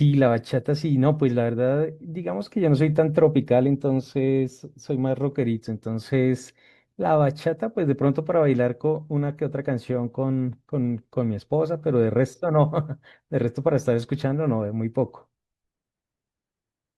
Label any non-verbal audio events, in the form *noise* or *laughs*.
la bachata sí, no, pues la verdad, digamos que yo no soy tan tropical, entonces soy más rockerito, entonces la bachata, pues de pronto para bailar con una que otra canción con, con, con mi esposa, pero de resto no, *laughs* de resto para estar escuchando no, es muy poco.